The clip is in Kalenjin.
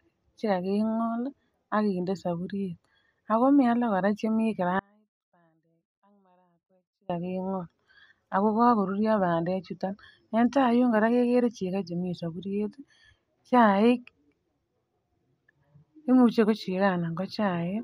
chekakokingol ak kinde soburyet ago mi alak chekokinde kirait chekakokingol ago komoruryo bandek chuton en tai yu koraa kegere chekoo chemi sabutyet chaik [pause imuche ko chekoo anan ko chaik